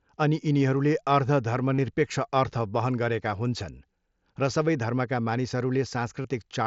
अनि यिनीहरूले अर्ध धर्मनिरपेक्ष अर्थ वहन गरेका हुन्छन् र सबै धर्मका मानिसहरूले सांस्कृतिक